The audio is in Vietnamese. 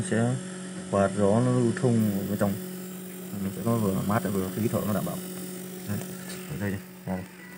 sẽ quạt gió nó lưu thông ở bên trong mình sẽ có vừa mát vừa khí thở nó đảm bảo đây ở đây ra đây